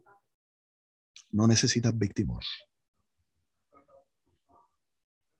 No necesitas víctimas.